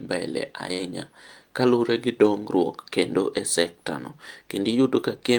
mbele ahinya kaluwore gi dongruok kendo e sektano. Kendo iyudo ka kembe